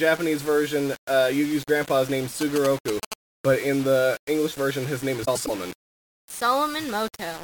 Japanese version, uh, Yugi's grandpa's name Sugoroku, but in the English version, his name is Solomon. Solomon Muto.